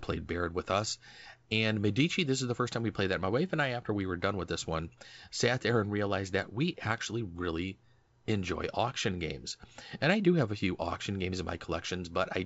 played Berd with us, and Medici, this is the first time we played that. My wife and I, after we were done with this one, sat there and realized that we actually really enjoy auction games. And I do have a few auction games in my collections, but I